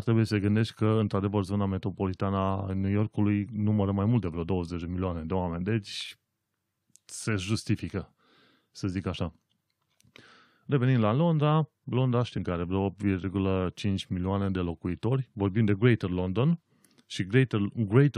trebuie să gândești că, într-adevăr, zona metropolitană a New Yorkului numără mai mult de vreo 20 de milioane de oameni, deci se justifică, să zic așa. Revenind la Londra, Londra știm că are vreo 8,5 milioane de locuitori, vorbim de Greater London și Greater, Greater